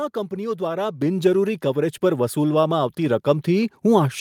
કંપનીઓ દ્વારા બિનજરૂરી કવરેજ પર વસૂલવામાં આવતી રકમથી હું